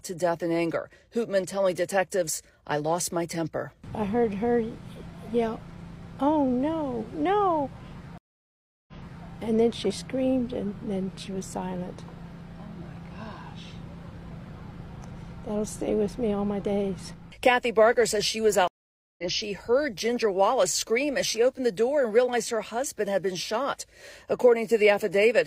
to death in anger. Hoopman telling detectives, I lost my temper. I heard her yell, Oh no, no! And then she screamed and then she was silent. Oh my gosh. That'll stay with me all my days. Kathy Barker says she was outside and she heard Ginger Wallace scream as she opened the door and realized her husband had been shot. According to the affidavit,